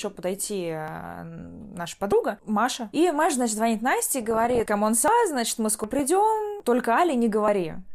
подойти э, наша подруга Маша. И Маша, значит, звонит Насте и говорит, камон, сова, значит, мы скоро придем, только Али не говори.